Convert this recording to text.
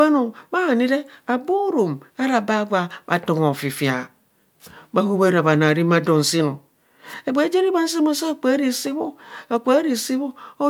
rebaan bhani re abaa orom ara baa gwa bha tongho fifia bho hobhara bhanoo aram adon seeno egbee ja rabhaam saam asa kura resaa bho akura resaa bho